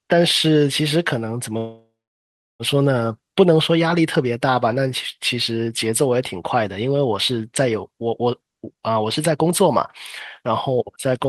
但是其实可能怎么说呢？不能说压力特别大吧，那其其实节奏我也挺快的，因为我是在有我我我啊，我是在工作嘛。然后在工